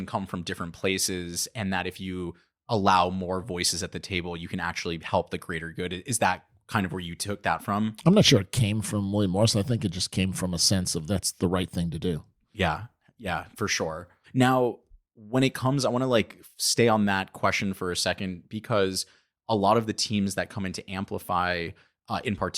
come from different places and that if you allow more voices at the table, you can actually help the greater good. Is that kind of where you took that from? I'm not sure it came from William Morris. I think it just came from a sense of that's the right thing to do. Yeah. Yeah, for sure. Now, when it comes, I want to like stay on that question for a second because a lot of the teams that come into Amplify – uh, in